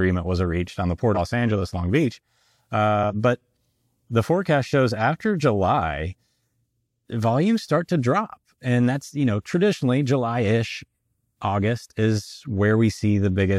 agreement was reached on the port Los Angeles, Long Beach. Uh, but the forecast shows after July, volumes start to drop. And that's, you know, traditionally July ish, August is where we see the biggest